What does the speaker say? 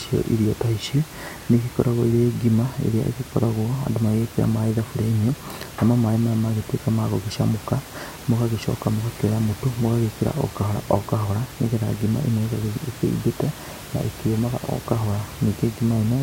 nacio irio ta ici nĩ igĩkoragwo irĩ ngima ĩria ĩgĩkoragwo andũ magĩgĩkĩra maaĩ thaburia-inĩ. Namo maaĩ maya magĩtuĩka magũgĩcamũka mũgagĩcoka mũgakĩoya mũtu mũgagĩkĩra o kahora o kahora nĩ getha ngima ĩno ĩgagĩthiĩ ĩkĩimbĩte na ĩkĩũmaga o kahora. Ningĩ ngima ĩno